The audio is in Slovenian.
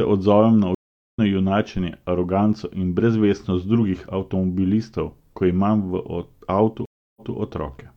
odzovem na junačenje, aroganco in brezvestnost drugih avtomobilistov, ko imam v avtu otroke?